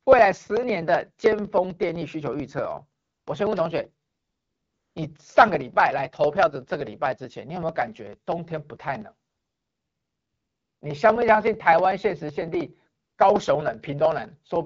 未来十年的尖峰电力需求预测哦。我先问同学，你上个礼拜来投票的这个礼拜之前，你有没有感觉冬天不太冷？你相不相信台湾现时现地，高雄冷，屏东冷，说不